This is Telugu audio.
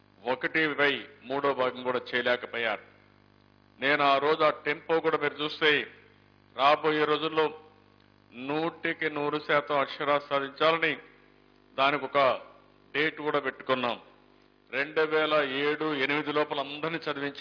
ఒకటి వై మూడో భాగం కూడా చేయలేకపోయారు నేను ఆ రోజు ఆ టెంపో కూడా మీరు చూస్తే రాబోయే రోజుల్లో నూటికి నూరు శాతం అక్షరా సాధించాలని దానికి ఒక డేట్ కూడా పెట్టుకున్నాం రెండు వేల ఏడు ఎనిమిది లోపల అందరినీ చదివించాలి